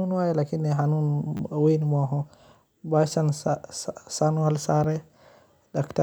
xanunwaya lkn xanun waan mahaho bahashan saan wa la sari, dacter